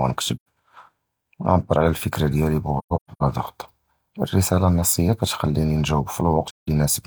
גַאנְכְּתּוֹב, וְנַעְבְּר עַלַא אִל-פִיקְרָה דִיַּלִי בּוֹדּוּח וּבְלַא דִצְ'צ'ט. אִל-רִסָאלָה אִל-נַסִיָּה קִתְּחַכְּלִינִי נִגְ'אוּב פִי אִל-וַקְת יִנַאסִבְנִי,